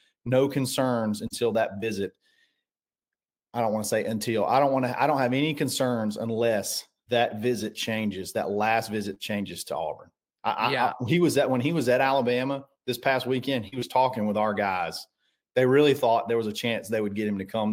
no concerns until that visit. I don't want to say until. I don't want to. I don't have any concerns unless that visit changes. That last visit changes to Auburn. I, yeah. I, he was at when he was at Alabama this past weekend. He was talking with our guys. They really thought there was a chance they would get him to come